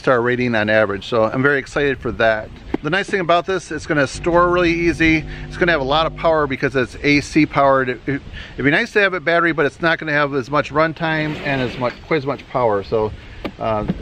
star rating on average. So I'm very excited for that. The nice thing about this, it's gonna store really easy. It's gonna have a lot of power because it's AC powered. It, would be nice to have it battery, but it's not gonna have as much runtime and as much quite as much power. So, uh,